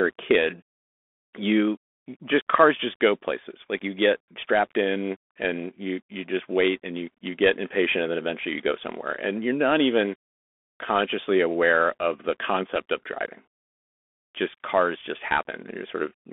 a kid, you just cars just go places. Like you get strapped in and you you just wait and you you get impatient and then eventually you go somewhere. And you're not even consciously aware of the concept of driving. Just cars just happen and you're sort of, you